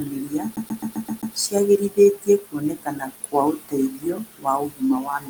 kũaranĩria ciagĩrithĩtie kuonekana kwa ũteithio wa ũgima wa meciria